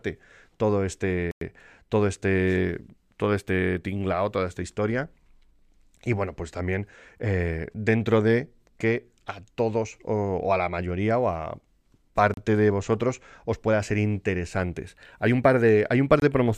todo este, todo este, todo este tinglao, toda esta historia. Y bueno, pues también eh, dentro de que a todos o, a la mayoría o a parte de vosotros os pueda ser interesantes. Hay un par de, hay un par de